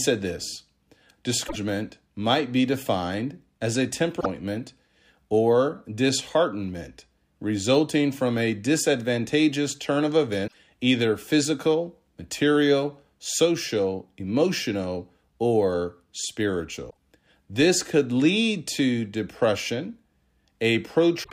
said this Discouragement might be defined as a temporary disappointment or disheartenment resulting from a disadvantageous turn of events, either physical, material, social, emotional, or spiritual. This could lead to depression, a protracted